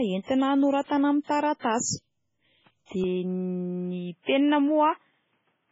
entina anoratana amin'ny taratasy de n- ny penina moa